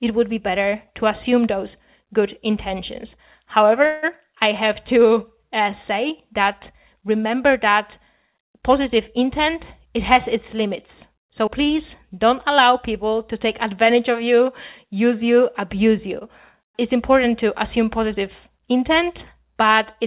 it would be better to assume those good intentions. However, I have to uh, say that remember that positive intent it has its limits. So please don't allow people to take advantage of you, use you, abuse you. It's important to assume positive intent, but it